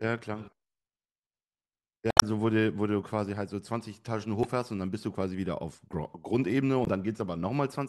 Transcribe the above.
Ja, klar. so wo du, wo du quasi halt so 20 Etagen hochfährst und dann bist du quasi wieder auf Gro Grundebene und dann geht's aber nochmal 20